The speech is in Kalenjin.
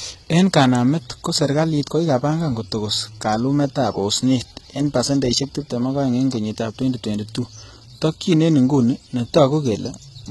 En kanamet, ko serkalit kokipangan kotokos kalumetab osnot en pasendeisiek tibtem ak oeng en kenyitab 2022,tokyin en inguni netogu kele